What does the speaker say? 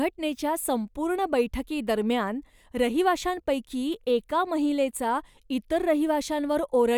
संघटनेच्या संपूर्ण बैठकीदरम्यान रहिवाशांपैकी एका महिलेचा इतर रहिवाशांवर